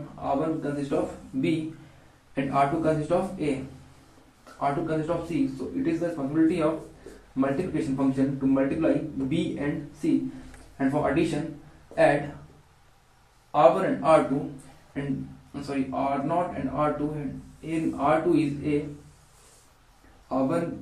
R1 consists of B and R2 consists of A. R2 consists of C. So it is the responsibility of multiplication function to multiply B and C. And for addition, add R1 and R2 and I'm uh, sorry R0 and R2 and in R2 is A. R1